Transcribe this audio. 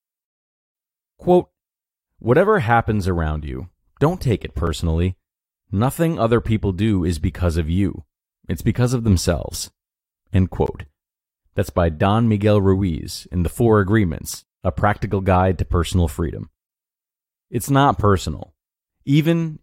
Quote Whatever happens around you, don't take it personally. Nothing other people do is because of you, it's because of themselves. End quote. That's by Don Miguel Ruiz in The Four Agreements A Practical Guide to Personal Freedom. It's not personal. Even